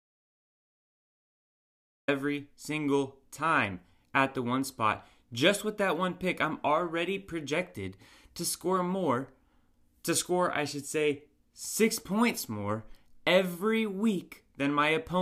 every single time at the one spot. Just with that one pick, I'm already projected to score more, to score, I should say, six points more every week than my opponent